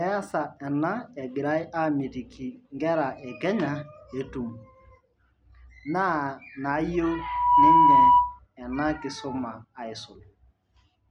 Keasa enaa egirai amitiki nkera e Kenya etum, naa nayiew ninye ena kisuma aisul.